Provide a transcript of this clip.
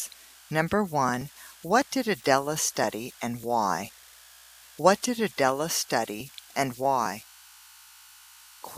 Number one, what did Adela study and why? What did Adela study and why?